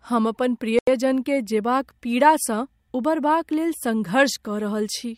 हम अपन प्रियजन के जेबा क पीड़ा सँ उबरबाक लेल संघर्ष कऽ रहल छी।